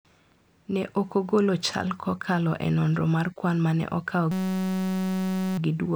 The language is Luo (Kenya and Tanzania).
Ne ok ogolo chal kokalo e nonro mar kwan mane okaw gi duol